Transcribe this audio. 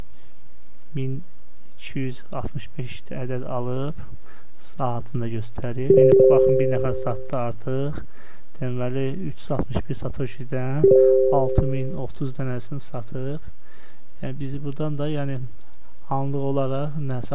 1265 ədəd alıb, saatında göstərir. İndi yəni, baxın, bir nəfər satdı artıq. Deməli 361 satoshi-dən 6030 dənəsini satıb. Yəni bizi burdan da yəni anlıq olaraq nə